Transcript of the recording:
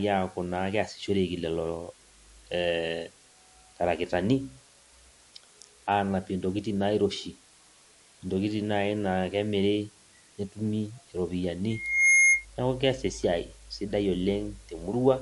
aaku keesishoreki lelo ee tarakitani aanapie ntokitin nairoshi intokitin naai naa kemiri netumi iropiyiani neeku kees esiai sidai oleng' temurua